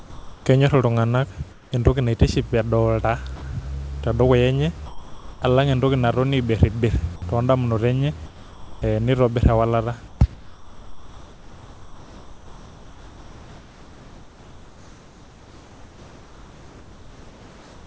Kenyor ltunganak entoki naitiship edolta tedukuya enye alangentoki natoni aibiribir tondamunot enye peitobir erorwata.